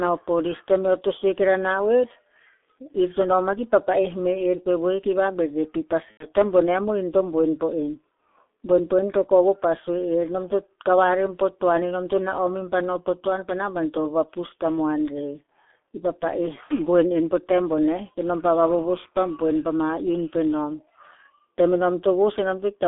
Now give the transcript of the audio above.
na o police. Tem eo to sue ke ra na oer, ir to noma kipa pa eh meh er pe we kir vambet er pi pa tem boneh a mohin to boen po en. Boen boen ko kovo pa sue, nom to kavar en po toan enom tp na'om in pa no pa toan pe namban to va pus tambuan rer. I pa pa'eh boen en po tem boneh, kenom pa va vovos pa boen pa ma iun penom. Tem enom to vas enom to ikta